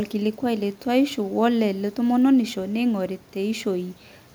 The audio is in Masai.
orkilikuai letuaishu wole tomononishu neing'ori teishoi